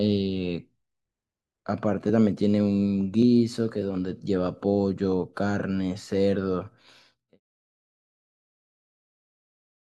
Eh, aparte también tiene un guiso que donde lleva pollo, carne, cerdo, eh, huevo,